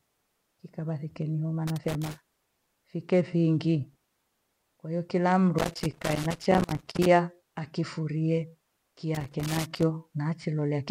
ikavathikeni ho mana fyama fike fingi kwa iyo kila mndu achikae ena chama kiya akifurie, kiya ake nacho na achilolea kiya